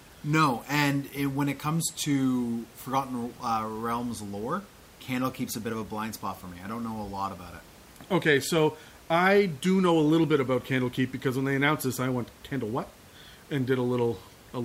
No, and it, when it comes to Forgotten uh, Realms lore, Candlekeep's a bit of a blind spot for me. I don't know a lot about it. Okay, so I do know a little bit about Candlekeep because when they announced this, I went Candle what, and did a little a